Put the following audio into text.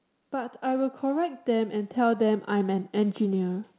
but I will correct them and tell them I'm an engineer